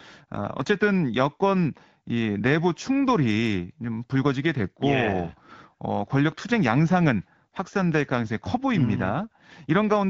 아, 어쨌든 여권 이 내부 충돌이 좀 불거지게 됐고 예. 어, 권력 투쟁 양상은 확산될 가능성이 커 보입니다. 음. 이런 가운데